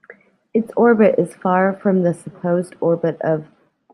Its orbit is far from the supposed orbit of